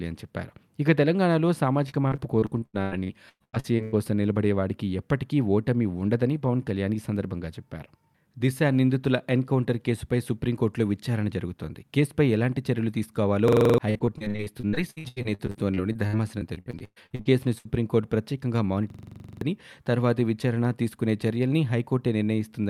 కళ్యాణ్ చెప్పారు ఇక తెలంగాణలో సామాజిక మార్పు కోరుకుంటున్నారని ఆశయం కోసం నిలబడేవాడికి ఎప్పటికీ ఓటమి ఉండదని పవన్ కళ్యాణ్ ఈ సందర్భంగా చెప్పారు దిశ నిందితుల ఎన్కౌంటర్ కేసుపై సుప్రీంకోర్టులో విచారణ జరుగుతోంది కేసుపై ఎలాంటి చర్యలు తీసుకోవాలో హైకోర్టు నిర్ణయిస్తుందని సీజేఐ నేతృత్వంలోని ధర్మాసనం తెలిపింది ఈ కేసును సుప్రీంకోర్టు ప్రత్యేకంగా మానిటర్ చేయలేదని తర్వాత విచారణ తీసుకునే చర్యల్ని హైకోర్టే నిర్ణయిస్తుందని